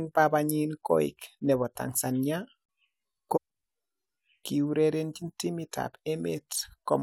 babanyin koik nebo Tanzania, Ko kiurerenchi timit ab emet